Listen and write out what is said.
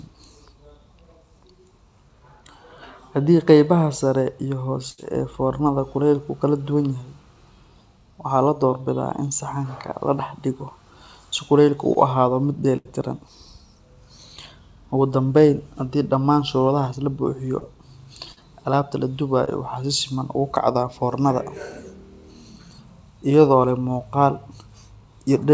Haddii qaybaha sare iyo hoose ee fornada kulaylkoodu kala duwan yahay, waxa la doorbidaa in saxanka la dhex dhigo si kulaylku u ahaado mid dheelitiran. Ugu dambayn, haddii dhammaan shuruudahaas la buuxiyo, alabta la dubayo waxay si siman ugu kacdaa fornada iyadoo leh muuqaal iyo